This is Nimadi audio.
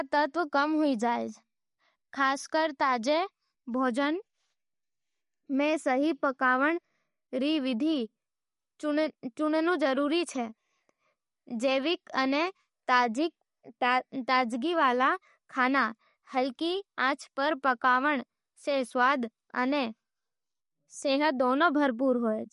तत्व कम हो जावज। खासकर ताजे भोजन में सही पकावण री विधि चुनण जरूरी होवज। जैविक अने ताजगी वाला खाना, हल्की आँच पर पकावण से स्वाद अने सेहत दोणो बढ़ जावे|